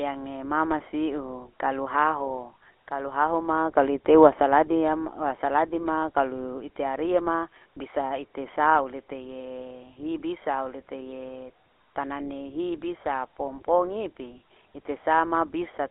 yange mama siu kalu haho. kalu haho ma. kalu ite ua wasaladi ya ma. wasaladi kalu ite ariaa ma bisa ite sau lete ya hi bisa au lete ye tanahi hi bisa pohom. pohom ipe ite sama bisa